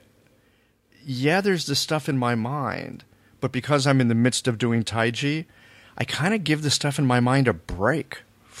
yeah, there's the stuff in my mind, but because I'm in the midst of doing tai chi, I kind of give the stuff in my mind a break